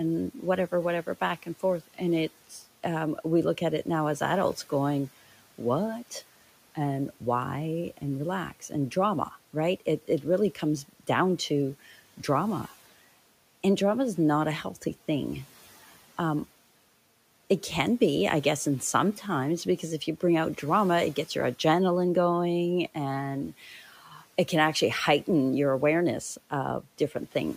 and whatever whatever back and forth and it's um, we look at it now as adults going what and why and relax and drama right it it really comes down to drama and drama is not a healthy thing um, it can be, I guess, and sometimes because if you bring out drama, it gets your adrenaline going and it can actually heighten your awareness of different things.